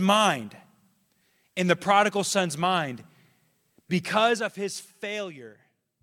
mind, in the prodigal son's mind, because of his failure,